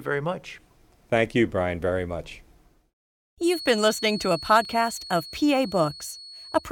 very much. Thank you, Brian, very much. You've been listening to a podcast of PA Books, a